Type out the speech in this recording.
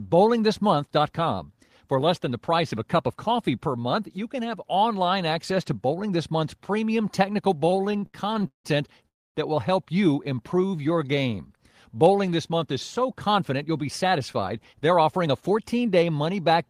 bowlingthismonth.com. For less than the price of a cup of coffee per month, you can have online access to Bowling This Month's premium technical bowling content that will help you improve your game. Bowling this month is so confident you'll be satisfied, they're offering a 14 day money back